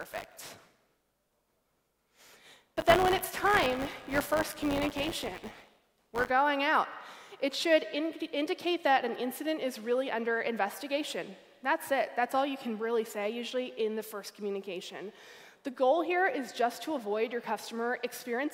perfect. But then when it's time, your first communication, we're going out. It should in indicate that an incident is really under investigation. That's it. That's all you can really say, usually, in the first communication. The goal here is just to avoid your customer experiencing